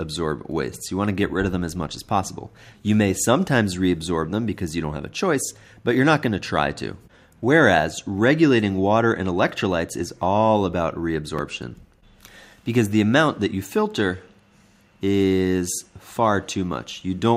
reabsorb wastes. You want to get rid of them as much as possible. You may sometimes reabsorb them because you don't have a choice, but you're not going to try to. Whereas regulating water and electrolytes is all about reabsorption because the amount that you filter is far too much. You don't